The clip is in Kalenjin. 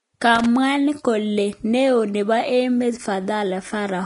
Kamwaa kole neo nepo Emeet Badhadhe Farah